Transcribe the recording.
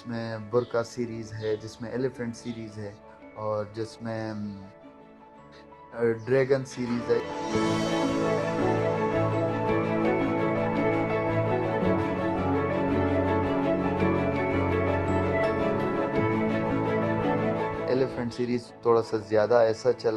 जिसमें बुरका सीरीज़ है जिसमें एलिफेंट सीरीज़ है और जिसमें ड्रैगन सीरीज़ है फ्रेंड सीरीज़ थोड़ा सा ज़्यादा ऐसा चला